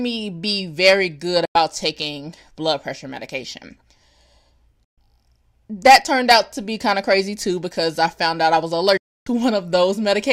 me be very good about taking blood pressure medication. That turned out to be kind of crazy too because I found out I was allergic to one of those